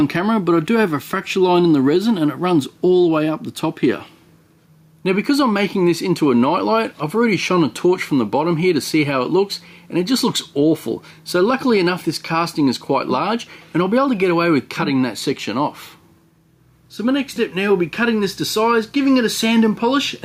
on camera, but I do have a fracture line in the resin and it runs all the way up the top here. Now because I'm making this into a nightlight, I've already shone a torch from the bottom here to see how it looks, and it just looks awful. So luckily enough, this casting is quite large, and I'll be able to get away with cutting that section off. So my next step now will be cutting this to size, giving it a sand and polish,